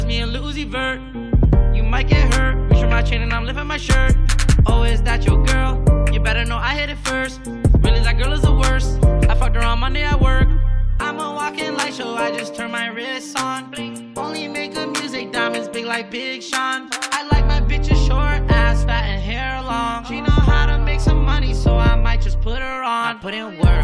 me and Lil Vert. You might get hurt, reach for my chain and I'm lifting my shirt. Oh, is that your girl? You better know I hit it first. Really, that girl is the worst. I fucked her on Monday at work. I'm a walking light show, I just turn my wrist on like Big Sean. I like my bitches short, ass fat, and hair long. She know how to make some money, so I might just put her on. Now put in work,